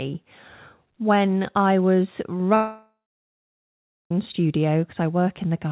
when I was running studio, because I work in the